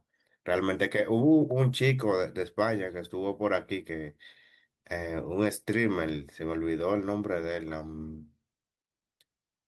Realmente que hubo un chico de, de España que estuvo por aquí, que eh, un streamer, se me olvidó el nombre de él, um,